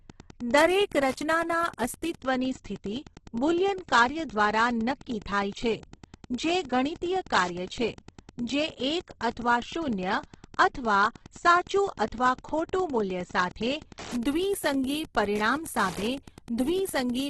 દરેક રચનાના અસ્તિત્વની સ્થિતિ બુલિયન કાર્ય દ્વારા નક્કી થાય છે, જે ગણિતીય કાર્ય છે જે એક અથવા શૂન્ય અથવા સાચું અથવા ખોટું મૂલ્ય સાથે દ્વિસંગી પરિણામ સામે દ્વિસંગી